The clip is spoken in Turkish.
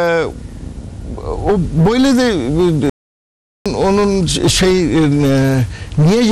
o böyle de ben onun şey e, niye